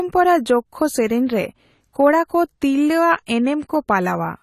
ᱯᱚᱨᱚᱢᱯᱚᱨᱟ ᱡᱚᱠᱠᱷᱚ ᱥᱮᱨᱮᱧᱨᱮ ᱠᱚᱲᱟ ᱠᱚ ᱛᱤᱨᱞᱟᱹ ᱟᱜ ᱮᱱᱮᱢ ᱠᱚ ᱯᱟᱞᱟᱣᱼᱟ ᱾